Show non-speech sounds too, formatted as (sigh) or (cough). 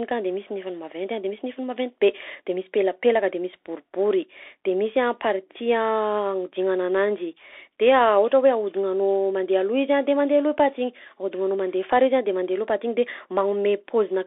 de misy nifiny maventy a de misy nifiny maventy be, de misy pelapelaka de misy boribory, de misy a partie (hesitation) agnodignana ananjy de (hesitation) ohatra hoe ahodignanao mandeha aloha izy a de mandeha aloha paty igny, ahodignanao mandeha afara izy a mandeha aloha paty igny de magnome paozinà